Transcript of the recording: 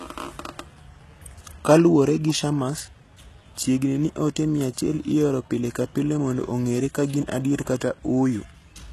Kaluwore gi Shammas, chiegni ni ote 100 ioro pile ka pile mondo ong'ere ka gin adier kata ooyo.